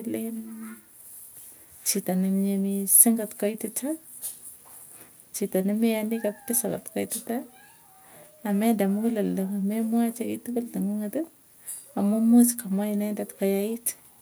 elen chito neitinye mising kotkoititachito, ne meani kabisa kotkoititaamende mukuleldo. Amemwachi kitukul neng'unget amuu muuch komwa inendet koyait